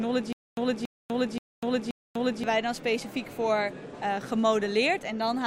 Technology hebben wij dan specifiek voor uh, gemodelleerd. En dan haal